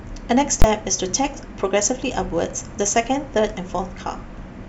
a next step is to tax progressively upwards the second third and fourth car